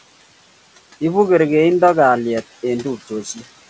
Ibu kerkeindo kalyet eng' tupchondi